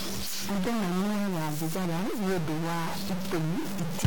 Andũ manyuaga thigara nĩ ũndũ wa itũmi itiganĩte.